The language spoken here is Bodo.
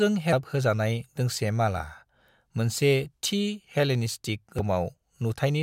हेफाजाब होजानाय दोंसे माला, मोनसे थि हेलेनिस्टिक रोखोमाव नुथायनि